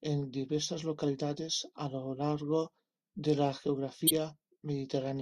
en diversas localidades a lo largo de la geografía mediterránea.